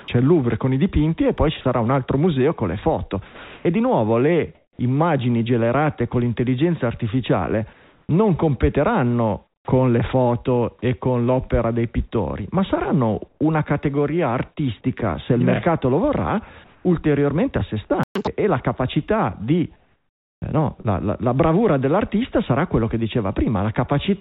c'è il Louvre con i dipinti e poi ci sarà un altro museo con le foto. E di nuovo le immagini generate con l'intelligenza artificiale non competeranno con le foto e con l'opera dei pittori, ma saranno una categoria artistica, se il mercato lo vorrà, ulteriormente a sé stante e la capacità di, eh, no, la, la, la, bravura dell'artista sarà quello che diceva prima, la capacità